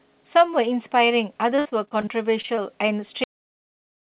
some were inspiring others were controversial and strangely